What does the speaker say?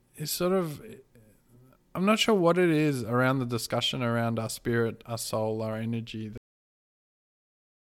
is sort of, I'm not sure what it is around the discussion around our spirit, our soul, our energy